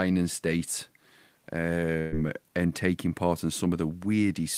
lying in state um, and taking part in some of the weirdest